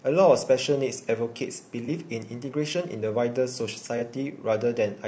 a lot of special needs advocates believe in integration in the wider society rather than